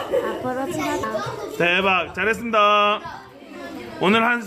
앞으로 친하게 지내자 대박 잘했습니다 오늘 한